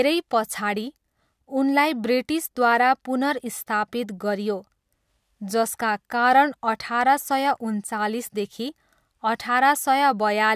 पछाडि, उनलाई ब्रिटिसद्वारा पुनर्स्थापित गरियो, जसका कारण अठार सय उन्चालिसदेखि अठार सय